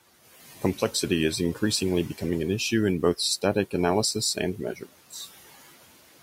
Complexity is increasingly becoming an issue in both static analysis and measurements.